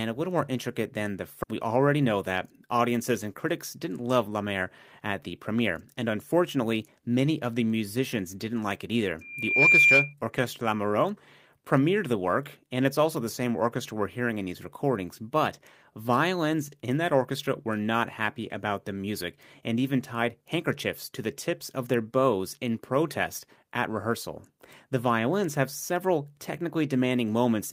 a little more intricate than the first. We already know that audiences and critics didn't love La Mer at the premiere, and unfortunately, many of the musicians didn't like it either. The orchestra, Orchestre Lamoureux premiered the work, and it's also the same orchestra we're hearing in these recordings, but violins in that orchestra were not happy about the music and even tied handkerchiefs to the tips of their bows in protest at rehearsal. The violins have several technically demanding moments